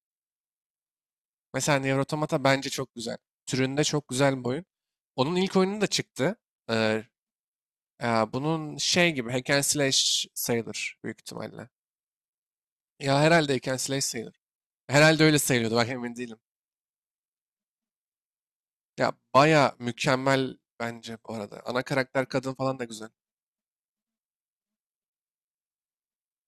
Mesela Nier Automata bence çok güzel. Türünde çok güzel bir oyun. Onun ilk oyunu da çıktı. Ee, ya bunun şey gibi hack and slash sayılır büyük ihtimalle. Ya herhalde hack and slash sayılır. Herhalde öyle sayılıyordu. Bak emin değilim. Ya baya mükemmel bence bu arada. Ana karakter kadın falan da güzel.